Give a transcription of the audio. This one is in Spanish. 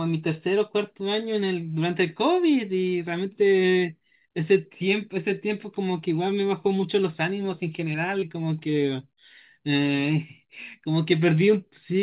en mi tercer o cuarto año en el, durante el COVID y realmente ese tiempo, ese tiempo como que igual me bajó mucho los ánimos en general y como que Eh, como que perdí un, sí,